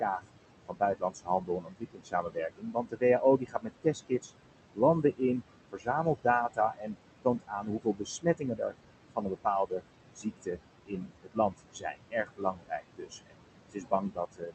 Kaag van Buitenlandse Handel en Ontwikkelingssamenwerking. Want de WHO die gaat met testkits landen in, verzamelt data en toont aan hoeveel besmettingen er van een bepaalde ziekte in het land zijn. Erg belangrijk dus. En ze is bang dat eh, de WHO